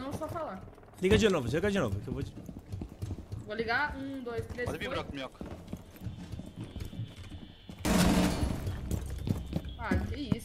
novo só falar? Liga de novo, liga de novo, que eu vou... Vou ligar. Um, dois, três, Pode vir, Broco, minhoca. Ah, que